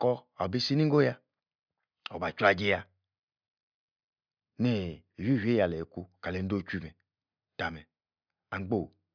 akor bi sini-go yah, or-ba jrujei-yah nii-ifi-feiyi alia-ku kalei-dochwu meh tah-meh ankpoi